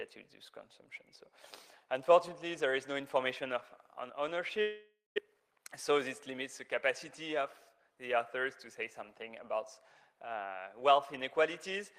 with this consumption. So unfortunately, there is no information of, on ownership, so this limits the capacity of the authors to say something about uh, wealth inequalities.